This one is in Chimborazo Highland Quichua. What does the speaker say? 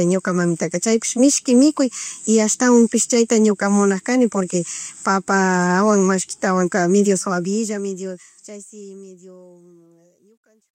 ñuka mamitaka chaypish mishki mikuy y ashtawanpish chayta ñuka munajarkani porque papawan, mashkitawan ka medio ssuavilla chay si medio ñukanchik